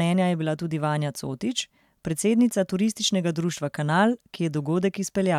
mnenja je bila tudi Vanja Cotič, predsednica Turističnega društva Kanal, ki je dogodek izpeljalo.